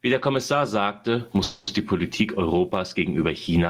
Wie der Kommissar sagte, muss Politik Europas gegenüber China